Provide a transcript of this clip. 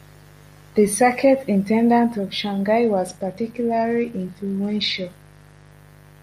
The circuit intendant of Shanghai was particularly influential.